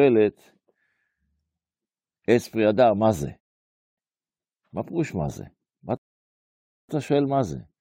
ושואלת, עץ פרי הדר, מה זה? מה פירוש מה זה? מה אתה שואל מה זה?